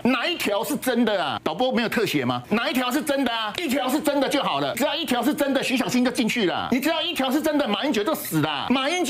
哪一条是真的啊？导播没有特写吗？哪一条是真的啊？一条是真的就好了，只要一条是真的，徐小新就进去了。你只要一条是真的，马英九就死了。马英